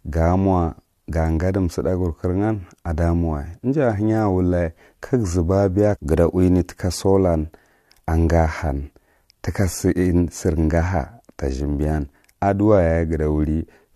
ga mo ga gaiti suddakur kiragan ada mowi ija ahenya a tulla ka ga zuba biya a gata uwine tika solan nga han tika siin sir ga ha ta zimbiyan aduwaja gata wuri